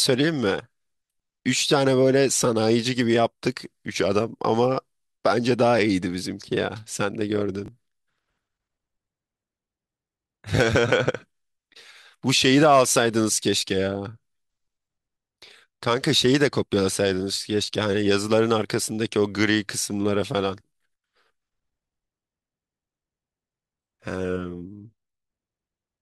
söyleyeyim mi? Üç tane böyle sanayici gibi yaptık. Üç adam ama bence daha iyiydi bizimki ya. Sen de gördün. Bu şeyi de alsaydınız keşke ya. Kanka şeyi de kopyalasaydınız keşke. Hani yazıların arkasındaki o gri kısımlara falan. Hem,